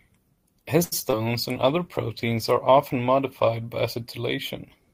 Histones and other proteins are often modified by acetylation.